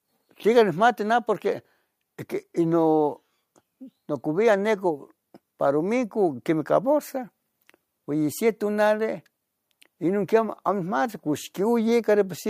tleca nicmate nah porque, ino mocoviah neco para micu quimih ica bursa. Uan yi se tunali inon quioma amo nihmati